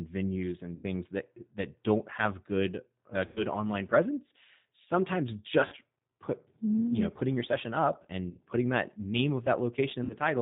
venues and things that that don't have good uh, online presence sometimes just put mm. you know putting your session up and putting that name of that location in title